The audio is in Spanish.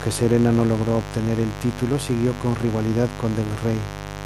Serena no logró obtener el título siguió con rivalidad con Del Rey.